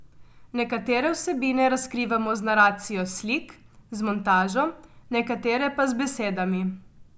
Nekatere vsebine razkrivamo z naracijo slik, z montažo, nekatere pa z besedami.